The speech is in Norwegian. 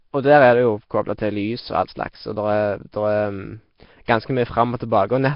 Og der er det jo kobla til lys og allslags, og der er der er ganske mye fram og tilbake, og